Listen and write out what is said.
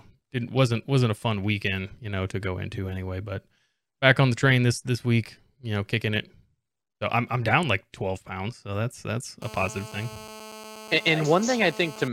it wasn't wasn't a fun weekend you know to go into anyway. But back on the train this this week, you know, kicking it. So I'm I'm down like 12 pounds, so that's that's a positive thing. And, one thing I think to